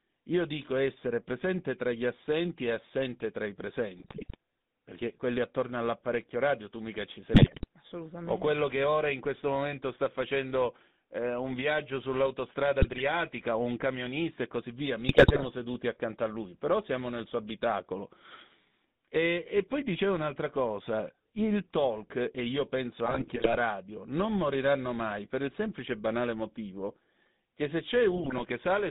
Io dico essere presente tra gli assenti e assente tra i presenti perché quelli attorno all'apparecchio radio tu mica ci sei. Assolutamente. O quello che ora in questo momento sta facendo eh, un viaggio sull'autostrada adriatica o un camionista e così via, mica siamo seduti accanto a lui, però siamo nel suo abitacolo. E, e poi dicevo un'altra cosa, il talk e io penso anche la radio non moriranno mai per il semplice e banale motivo che se c'è uno che sale